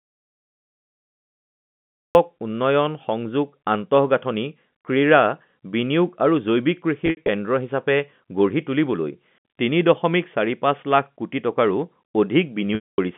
পূৱক উন্নয়ন, সংযোগ, আন্তঃগাঁথনি, ক্ৰীড়া, বিনিয়োগ আৰু জৈৱিক কৃষিৰ কেন্দ্ৰ হিচাপে গঢ়ি তুলিবলৈ ৩.৪৫ লাখ কোটি টকাৰো অধিক বিনিয়োগ কৰিছে